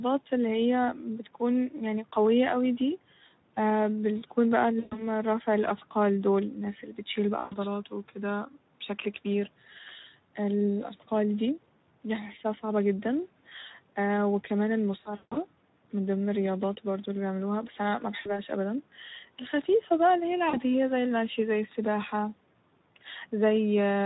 الرياضات اللي هيا بتكون قوية أوي دي بتكون بقى الل هما رفع الأثقال دول ، ناس الل بتشيل بقى عضلات وكده بشكل كبير ، الأثقال دي دي هحسها صعبة جدا ، وكمان المصارعة من ضمن الرياضات برضه اللي بيعمولها بس أنا ما بحبهاش أبدا ، الخفيفة بقى اللي هي العادية زي المشي زي السباحة زي